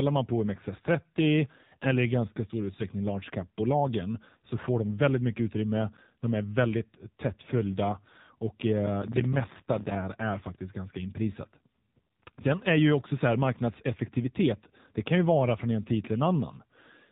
man på OMXS30 eller i ganska stor utsträckning large cap-bolagen så får de väldigt mycket utrymme. De är väldigt tätt följda och eh, det mesta där är faktiskt ganska inprisat. Sen är ju också så här, marknadseffektivitet, det kan ju vara från en tid till en annan.